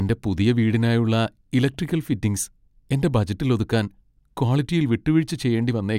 എന്റെ പുതിയ വീടിനായുള്ള ഇലക്ട്രിക്കൽ ഫിറ്റിംഗ്സ് എന്റെ ബജറ്റിൽ ഒതുക്കാൻ ക്വാളിറ്റിയിൽ വിട്ടുവീഴ്ച ചെയ്യേണ്ടി